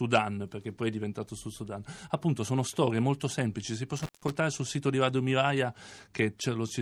Sudan, perché poi è diventato Sud Sudan. Appunto, sono storie molto semplici, si possono ascoltare sul sito di Radio Miraia, che ce lo si